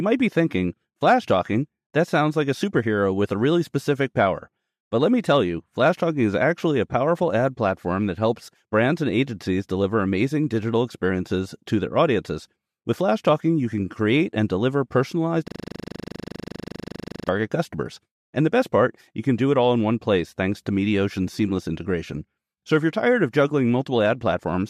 might be thinking, Flash Talking? That sounds like a superhero with a really specific power. But let me tell you, Flash Talking is actually a powerful ad platform that helps brands and agencies deliver amazing digital experiences to their audiences. With Flash Talking, you can create and deliver personalized target customers. And the best part, you can do it all in one place thanks to MediaOcean's seamless integration. So if you're tired of juggling multiple ad platforms